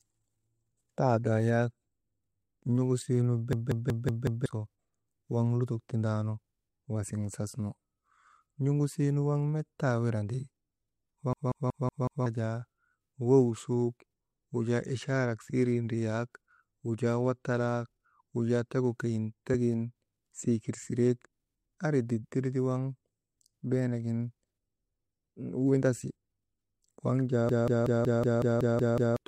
Tadaa yak n̰ugusiinu tasu waŋ lutok tindaanu wasiŋ sasnu, n̰ugusiinu waŋ net taa wirandi, waŋ jaa wow suuk, wajaa ichaarak ndriyak, wujaa wattalaak, wujaa tegu keyin tegin sikir sireek andri ditir ti waŋ beenagin wendasi. Waŋ jaa